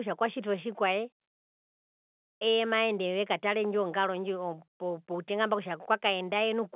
kutja kwatjitwa otjikwae eye maende vekatare ongaro ndji poutenga mba kutja kwakaenda otjikwae nu